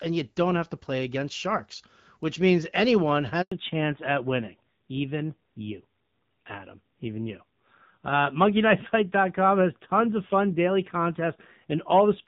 and you don't have to play against sharks, which means anyone has a chance at winning, even you, Adam, even you. Uh, monkeyknifefight.com has tons of fun daily contests in all the